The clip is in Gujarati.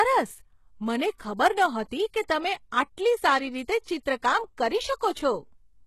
સરસ! મને ખબર નહોતી કે તમે આટલી સારી રીતે ચિત્રકામ કરી શકો છો!